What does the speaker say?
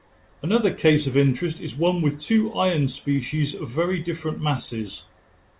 Another case of interest is one with two ion species of very different masses.